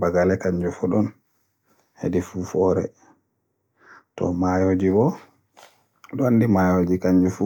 ndu Kaayinnji, ndu Jabi. Nden woodi - en ngoodi caanɗi